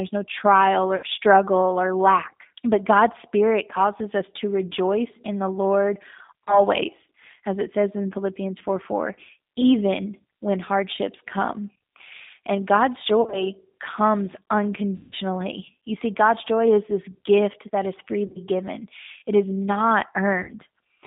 there's no trial or struggle or lack. But God's Spirit causes us to rejoice in the Lord always, as it says in Philippians 4 4, even when hardships come. And God's joy comes unconditionally. You see, God's joy is this gift that is freely given, it is not earned.